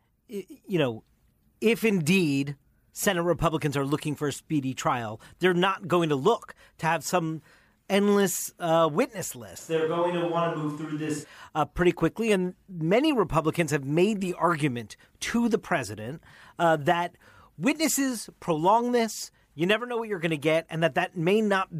you know, if indeed Senate Republicans are looking for a speedy trial, they're not going to look to have some endless uh, witness list. They're going to want to move through this uh, pretty quickly. And many Republicans have made the argument to the president uh, that witnesses prolong this. You never know what you're going to get, and that that may not